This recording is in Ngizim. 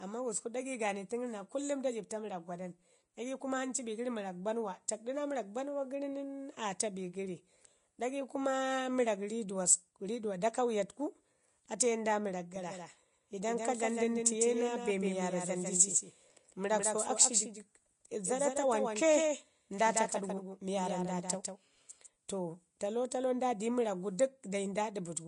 amman gurua ku dagai gane tən gəri naa kullum da dibb taa bi gəri mərrak gwadanu dagai kum mərrak rridliwa da kauya tuku atuye nda mərr akgara idan ka dlam du nən tiye naa bee warra dlamdici mərrak so akashi zadak tawanke nda taakaɗgu mi wanda nda taau. To talotalo ke nda di mərra kgu dək nda ɗəbə dgu